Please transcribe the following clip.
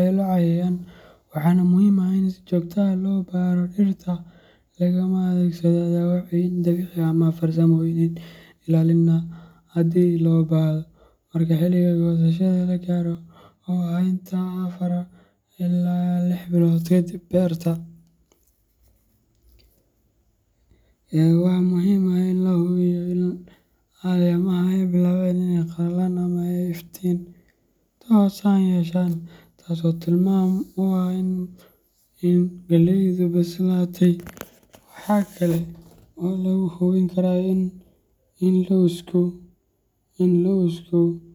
waxyeello cayayaan, waxaana muhiim ah in si joogto ah loo baaro dhirta lana adeegsado daawooyin dabiici ah ama farsamooyin ilaalin ah haddii loo baahdo. Marka xilliga goosashada la gaaro, oo ah inta badan afaar ilaa lix bilood kadib beerta, waxaa muhiim ah in la hubiyo in caleemaha ay bilaabeen inay qalalaan ama ay iftiin toosan yeeshaan, taasoo tilmaam u ah in galleyda bislaatay. Waxaa kale oo lagu hubin karaa in galleyda bislaatay